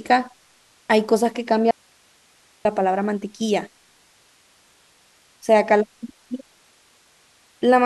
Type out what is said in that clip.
hay cosas que cambian, la palabra mantequilla. O sea, acá la, la